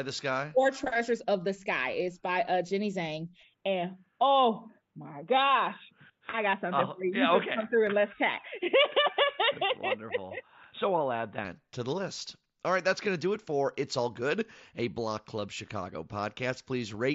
the Sky? Four Treasures of the Sky. It's by uh, Jenny Zhang. And oh my gosh, I got something uh, for you. Yeah, you okay. come through and let's chat. That's wonderful. So I'll add that to the list. All right, that's going to do it for It's All Good, a Block Club Chicago podcast. Please rate